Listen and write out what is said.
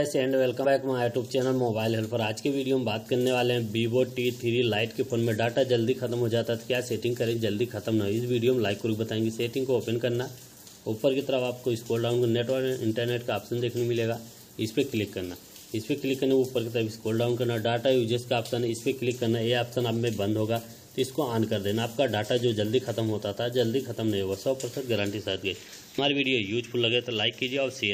guys and welcome back my YouTube channel mobile helper आज की video में बात करने वाले हैं वीवो टी थ्री लाइट के फ़ोन में डाटा जल्दी खत्म हो जाता है तो क्या सेटिंग करें जल्दी खत्म ना हो इस वीडियो में लाइक करके बताएंगे सेटिंग को ओपन करना ऊपर की तरफ आपको स्कोल डाउन नेटवर्क इंटरनेट का ऑप्शन देखने मिलेगा इस पर क्लिक करना इस पर क्लिक करना ऊपर की तरफ स्कोल डाउन करना डाटा यूजर्स का ऑप्शन है इस पर क्लिक करना ये ऑप्शन आप में बंद होगा तो इसको ऑन कर देना आपका डाटा जो जल्दी खत्म होता था जल्दी खत्म नहीं होगा सौ परसेंट गारंटी साथ गई हमारी वीडियो यूजफुल लगे तो लाइक कीजिए और